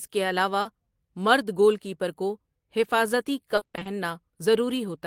اس کے علاوہ مرد گول کیپر کو حفاظتی کپ پہننا ضروری ہوتا